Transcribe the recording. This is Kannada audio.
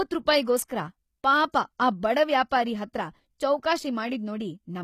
೨೦ ರೂಪಾಯ್ಗೋಸ್ಕರ ಪಾಪ ಆ ಬಡ ವ್ಯಾಪಾರಿ ಹತ್ರ ಚೌಕಾಶಿ ಮಾಡಿದ್ನೋಡಿ ನಮ್‌